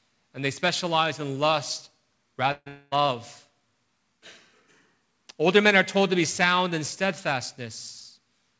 and they specialize in lust rather love. Older men are told to be sound in steadfastness